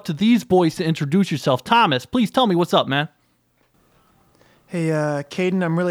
to these boys to introduce yourself. Thomas, please tell me what's up, man. Hey, uh, Caden, I'm really